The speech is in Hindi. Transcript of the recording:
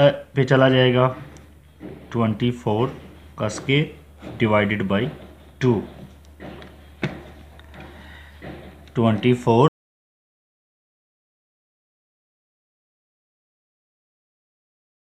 पे चला जाएगा ट्वेंटी फोर कस के divided by two twenty four